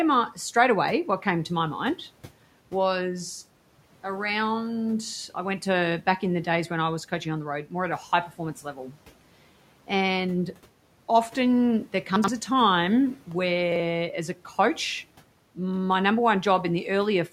straight away, what came to my mind was around, I went to back in the days when I was coaching on the road, more at a high performance level. And often there comes a time where, as a coach, my number one job in the earlier